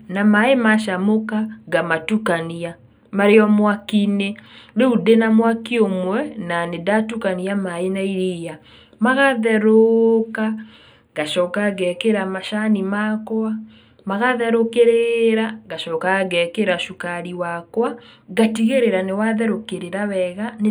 na maaĩ macamũka ngamatukania marĩ o mwaki-inĩ. Rĩu ndĩna mwaki ũmwe, na nĩ ndatukania maaĩ na iria, magatherũũka, ngacoka ngekĩra macani makwa, magatherũkĩrĩra, ngacoka ngekĩra cukari wakwa ngatigĩrĩra nĩwatherũkĩrĩra wega,